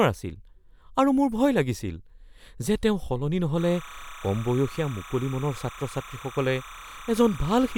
আছিল, আৰু মোৰ ভয় লাগিছিল যে তেওঁ সলনি নহ'লে কমবয়সীয়া মুকলি মনৰ ছাত্ৰ-ছাত্ৰীসকলে এজন ভাল